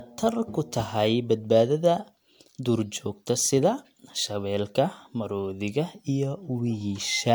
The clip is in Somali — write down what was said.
khatar ku tahay badbaadada duurjoogta sida shabeelka, maroodiga iyo wiyisha.